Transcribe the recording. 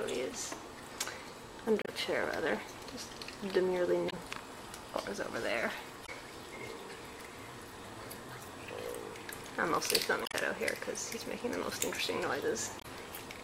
Brody is under a chair rather, just demurely what was over there. I'm mostly filming Shadow here because he's making the most interesting noises.